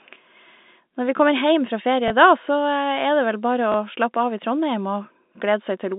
Når vi kommer heim fra ferie da, så er det vel bare å slappe av i Trondheim og glede seg til